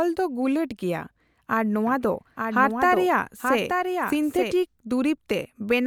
ᱵᱚᱞ ᱫᱚ ᱜᱩᱞᱟᱹᱴ ᱜᱮᱭᱟ ᱟᱨ ᱱᱚᱣᱟ ᱫᱚ ᱦᱟᱨᱛᱟ ᱨᱮᱭᱟᱜ ᱥᱮ ᱥᱤᱱᱛᱷᱮᱴᱤᱠ ᱫᱩᱨᱤᱵ ᱛᱮ ᱵᱮᱱᱟᱣ